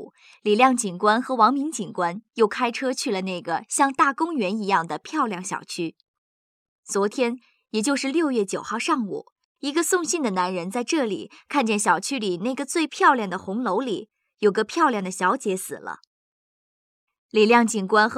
李亮警官和王明警官又开车去了那个像大公园一样的漂亮小区。昨天，也就是六月九号上午，一个送信的男人在这里看见小区里那个最漂亮的红楼里有个漂亮的小姐死了。李亮警官和